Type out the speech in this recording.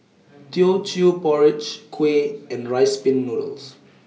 Teochew Porridge Kuih and Rice Pin Noodles